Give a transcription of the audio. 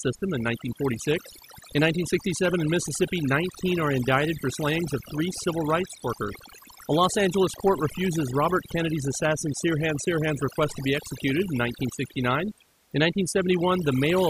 system in 1946. In 1967, in Mississippi, 19 are indicted for slayings of three civil rights workers. A Los Angeles court refuses Robert Kennedy's assassin Sirhan Sirhan's request to be executed in 1969. In 1971, the male